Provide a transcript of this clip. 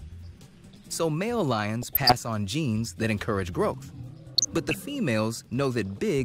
So male lions pass on genes that encourage growth. But the females know that big